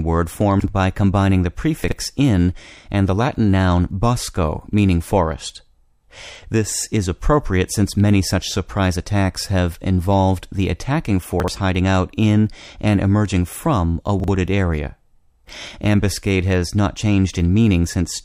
word formed by combining the prefix in and the Latin noun bosco, meaning forest. This is appropriate since many such surprise attacks have involved the attacking force hiding out in and emerging from a wooded area. Ambuscade has not changed in meaning since